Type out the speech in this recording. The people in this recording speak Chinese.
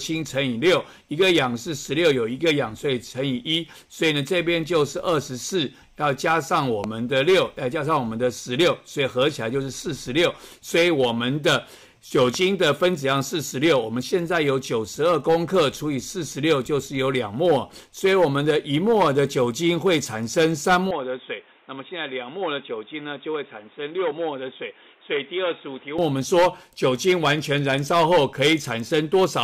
氢乘以六，一个氧是十六，有一个氧所以乘以一，所以呢这边就是二十四，要加上我们的六，要加上我们的十六，所以合起来就是四十六，所以我们的。酒精的分子量四十六，我们现在有九十二公克除以四十六就是有两摩，所以我们的一摩尔的酒精会产生三摩尔的水。那么现在两摩的酒精呢，就会产生六摩尔的水。所以第二五题问我们说，酒精完全燃烧后可以产生多少